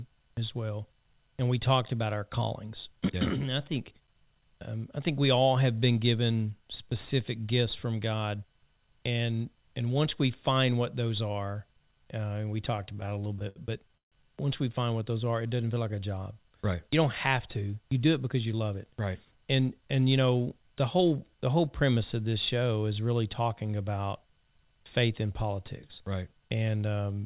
as well, and we talked about our callings. Yeah. and I think, um, I think we all have been given specific gifts from God, and and once we find what those are, uh, and we talked about a little bit, but once we find what those are, it doesn't feel like a job. Right. You don't have to. You do it because you love it. Right. And and you know the whole the whole premise of this show is really talking about faith in politics. Right. And um,